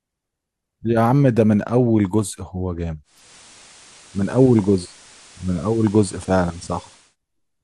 يا عم ده من اول جزء هو جامد من اول جزء من اول جزء فعلا صح